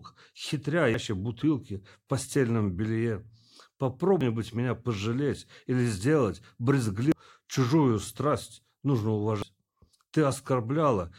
хитря и пряча бутылки в постельном белье. Попробовал кто-нибудь меня пожалеть или сделать брезгливую Чужую страсть нужно уважать. Ты оскорбляла